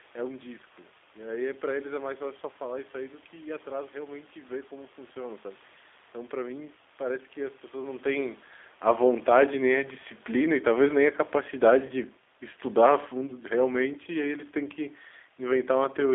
é um disco. E aí, pra eles é mais fácil só falar isso aí do que ir atrás realmente e ver como funciona, sabe? Então, pra mim, parece que as pessoas não têm a vontade, nem a disciplina e talvez nem a capacidade de estudar a fundo realmente. E aí, eles têm que inventar uma teoria